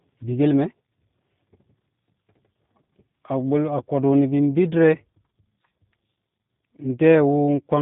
bikkel me̱. A bu̱l- a- ko̱du̱ ni̱bi̱ mbi di̱rẹ, nte̱e̱ wu̱ nkwang